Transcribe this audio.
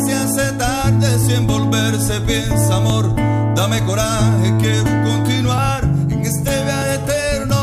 envolverse piensa amor, dame coraje, quiero continuar en este viaje eterno